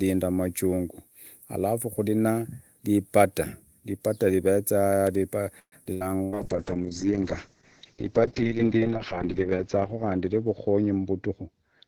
majungu alafu kurina ribata, ribata riveza nirangwa bata mzinga ribata iri ndina riveza rya vukonyi mbunduku